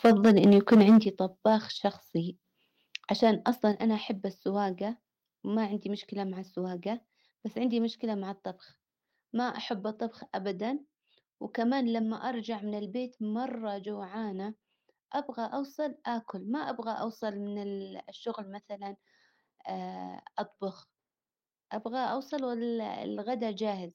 افضل انه يكون عندي طباخ شخصي. عشان اصلا انا احب السواجة. ما عندي مشكلة مع السواجة. بس عندي مشكلة مع الطبخ. ما احب الطبخ ابدا. وكمان لما ارجع من البيت مرة جوعانة. ابغى اوصل اكل ما ابغى اوصل من الشغل مثلا اطبخ ابغى اوصل الغدا جاهز.